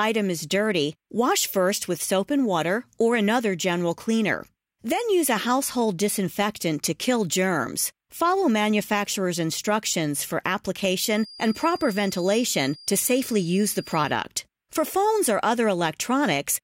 item is dirty, wash first with soap and water or another general cleaner. Then use a household disinfectant to kill germs. Follow manufacturer's instructions for application and proper ventilation to safely use the product. For phones or other electronics,